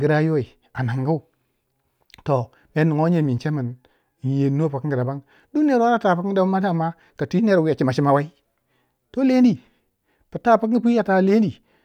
bagra yirwa a ningu to mer ningo nye mi incemin inyerno pikangu dabang duk ner wu ara ta pikangu ma katwi ner wuya cimacima wai to leni, pta pikingpwi lendi